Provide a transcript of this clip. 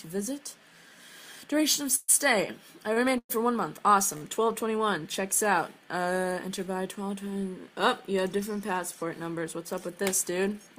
to visit? Duration of stay. I remained for one month. Awesome. 1221. Checks out. Uh, enter by 1221. Oh, you have different passport numbers. What's up with this, dude?